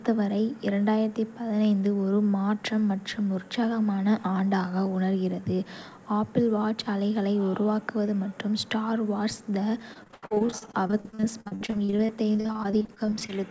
பொறுத்தவரை, ஒரு மாற்றம் மற்றும் உற்சாகமான ஆண்டாக உணர்கிறது. ஆப்பிள் வாட்ச் அலைகளை உருவாக்குவது மற்றும் Star Wars the Force Awakens மற்றும் ஆதிக்கம் செலுத்தும்